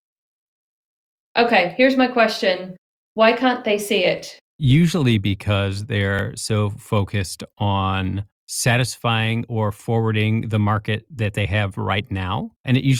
Okay, here's my question Why can't they see it? Usually because they're so focused on satisfying or forwarding the market that they have right now. And it usually